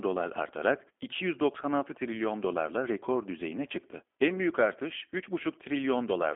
dolar artarak 296 trilyon dolarla rekor düzeyine çıktı. En büyük artış 3,5 trilyon dolarla